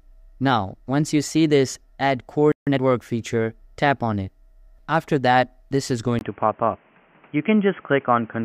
Now, once you see this Add Core Network feature, tap on it. After that, this is going to pop up. You can just click on